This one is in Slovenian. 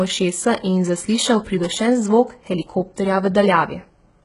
ušesa in zaslišal pridušen zvok helikopterja v daljavi.